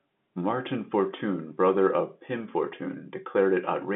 Marten Fortuyn, brother of Pim Fortuyn, declared it outrageous